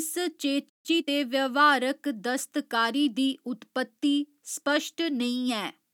इस चेची ते व्यावहारक दस्तकारी दी उत्पत्ति स्पश्ट नेईं ऐ।